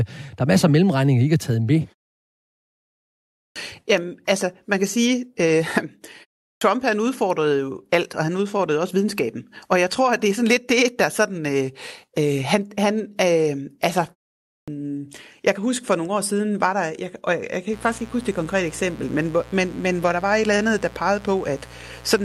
der er masser af mellemregninger, I ikke er taget med. Jamen, altså, man kan sige, øh, Trump han udfordrede jo alt, og han udfordrede også videnskaben. Og jeg tror, at det er sådan lidt det, der sådan... Øh, øh, han, han øh, altså, mm, jeg kan huske for nogle år siden, var der, jeg, og jeg kan faktisk ikke huske det konkrete eksempel, men, men, men hvor der var et eller andet, der pegede på, at sådan